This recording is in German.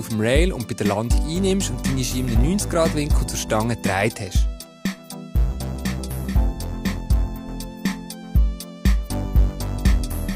auf dem Rail und bei der Landung einnimmst und deine Scheibe im 90-Grad-Winkel zur Stange gedreht hast.